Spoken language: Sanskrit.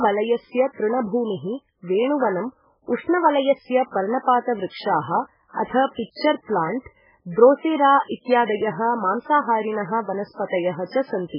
उपोष्णवलयस्य तृणभूमिः, वेणुवनम्, उष्णवलयस्य पर्णपातवृक्षाः अथ पिच्चर् प्लाण्ट्, द्रोसेरा इत्यादयः मांसाहारिणः वनस्पतयः च सन्ति।